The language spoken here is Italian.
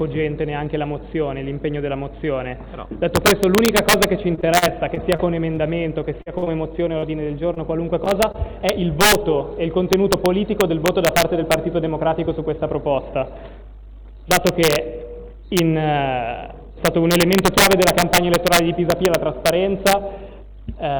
cogente neanche la mozione, l'impegno della mozione. No. Detto questo, l'unica cosa che ci interessa, che sia con emendamento, che sia come mozione, ordine del giorno, qualunque cosa, è il voto e il contenuto politico del voto da parte del Partito Democratico su questa proposta. Dato che in... Uh, è stato un elemento chiave della campagna elettorale di Pisapia la trasparenza